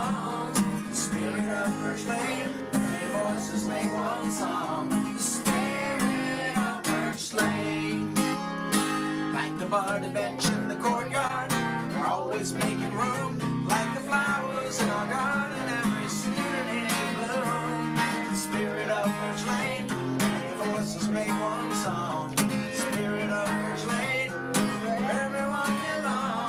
one song The spirit of Birch Lane Like the bench in the courtyard are always making room Like the flowers in our garden Every season in bloom The spirit of Birch Lane The voices make one song spirit of Birch Lane Where everyone